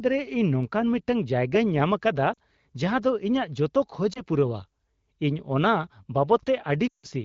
ᱨᱮ, ᱤᱧ ᱱᱚᱝᱠᱟᱱ ᱢᱤᱫᱴᱟᱝ ᱡᱟᱭᱜᱟᱧ ᱧᱟᱢᱟᱠᱟᱫᱟ ᱡᱟᱦᱟ ᱫᱚ ᱤᱧᱟᱜ ᱡᱚᱛᱚ ᱠᱷᱚᱡᱮ ᱯᱩᱨᱟᱹᱣᱼᱟ, ᱤᱧ ᱚᱱᱟ ᱵᱟᱵᱚᱛ ᱛᱮ ᱟᱹᱰᱤ ᱠᱷᱩᱥᱤ